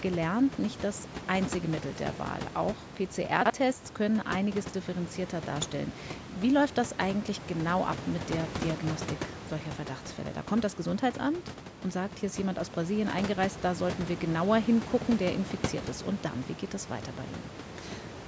gelernt, nicht das einzige Mittel der Wahl. Auch PCR-Tests können einiges differenzierter darstellen. Wie läuft das eigentlich genau ab mit der Diagnostik solcher Verdachtsfälle? Da kommt das Gesundheitsamt und sagt, hier ist jemand aus Brasilien eingereist, da sollten wir genauer hingucken, der infiziert ist. Und dann, wie geht das weiter bei Ihnen?